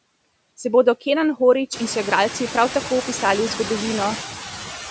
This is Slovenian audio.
Se bodo Kenan Horić in soigralci prav tako vpisali v zgodovino?